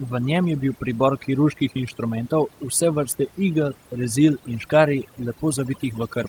V njem je bil pribor kirurških inštrumentov, vse vrste igel, rezil in škarij, lepo zavitih v